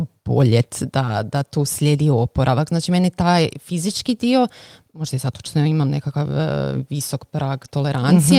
boljet, da, da tu slijedi oporavak. Znači meni taj fizički dio, možda i zato točno imam nekakav uh, visok prag tolerancije,